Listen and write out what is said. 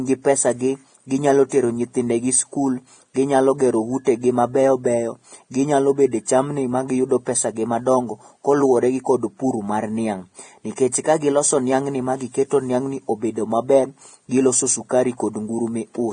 gi pesagi, ginyalo tero nyithindegi skul. Ginyalo gero utegi mabey beyo, ginyalo bede e chamni magiyudo pesagi madongo koluwore gi kod pur mar niang',nikech kagiloso niang'ni magiketo niang'ni obedo maber, giloso sukari kod nguru miuso.